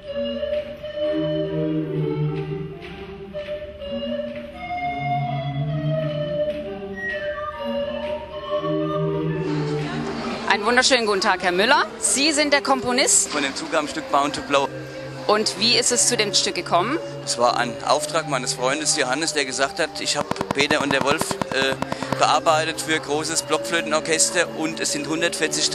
Einen wunderschönen guten Tag, Herr Müller. Sie sind der Komponist. Von dem Zugabenstück Bound to Blow. Und wie ist es zu dem Stück gekommen? Es war ein Auftrag meines Freundes Johannes, der gesagt hat, ich habe Peter und der Wolf äh, bearbeitet für großes Blockflötenorchester und es sind 140